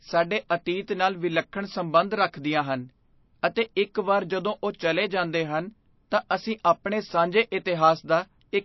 ਸਾਡੇ ਅਤੀਤ ਨਾਲ ਵਿਲੱਖਣ ਸੰਬੰਧ ਰੱਖਦੀਆਂ ਹਨ, ਅਤੇ ਇੱਕ ਵਾਰ ਜਦੋਂ ਉਹ ਚਲੇ ਜਾਂਦੇ ਹਨ, ਤਾਂ ਅਸੀਂ ਆਪਣੇ ਸਾਂਝੇ ਇਤਿਹਾਸ ਦਾ ਇੱਕ